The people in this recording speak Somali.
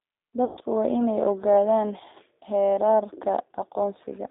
Dadku waa inay ogaadaan xeerarka aqoonsiga.